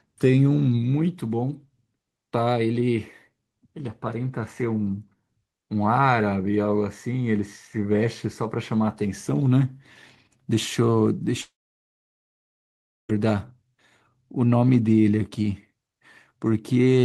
Tem um muito bom, tá? Ele, ele aparenta ser um. um árabe, algo assim, ele se veste só para chamar atenção, né? Deixa eu, deixa recordar o nome dele aqui, porque